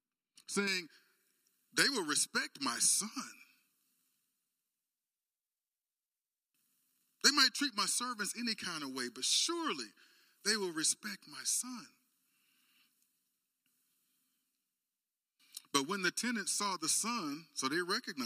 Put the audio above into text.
saying, They will respect my son. They might treat my servants any kind of way, but surely they will respect my son. But when the tenants saw the son, so they recognized